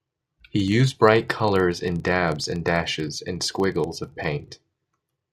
He used bright colours in dabs and dashes and squiggles of paint.